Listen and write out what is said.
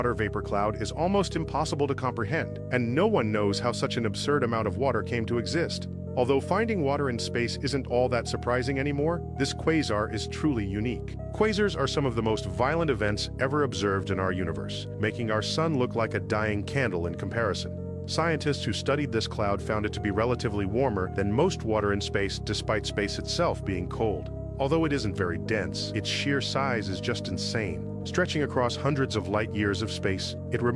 vapor cloud is almost impossible to comprehend, and no one knows how such an absurd amount of water came to exist. Although finding water in space isn't all that surprising anymore, this quasar is truly unique. Quasars are some of the most violent events ever observed in our universe, making our sun look like a dying candle in comparison. Scientists who studied this cloud found it to be relatively warmer than most water in space despite space itself being cold. Although it isn't very dense, its sheer size is just insane. Stretching across hundreds of light years of space, it